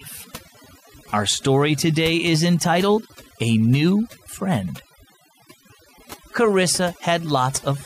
life." Our story today is entitled A New Friend. Carissa had lots of